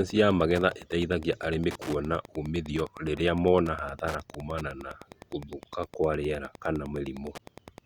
ya magetha iteithagia arĩmi kũona umithio rĩrĩa mona hathara kumana na gũthũka kwa rĩera kana mĩrimũ.